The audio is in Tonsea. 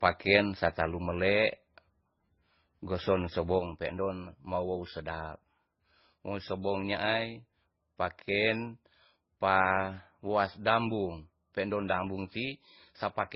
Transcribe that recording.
paken sa ta lu mele goson sebong pe'ndon ma wow sedap wo sabon nyaai paken pa was dambung pe'ndon dambung ti sa paken